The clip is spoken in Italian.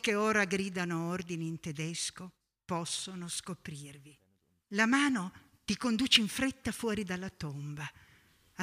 che ora gridano ordini in tedesco possono scoprirvi. La mano ti conduce in fretta fuori dalla tomba.